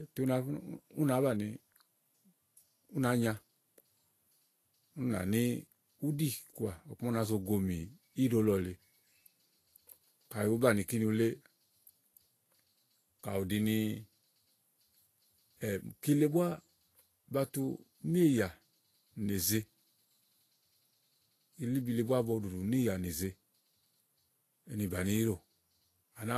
tè ú nàá banìi ú nàá nya. ú nà ní úɖì kɔà ɔku màa ú náa zo gomì íɖo lɔ lèe. kayi ùú banìi kíni wulé ka ú ɖi ni kíle búá ba tu níìyà nèze. ilìbi le búá no ɖùɖù níìyà néze ni bàni íɖò à nàáa